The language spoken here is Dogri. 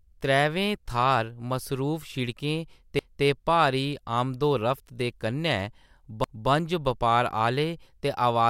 त्रैवै थाह्‌‌‌र मसरूफ सड़कें ते भारी आमदोरफ्त दे कन्नै बंज-बपार आह्‌ले ते